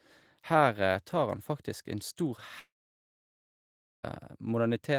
Her tar han faktisk en stor moderniteten.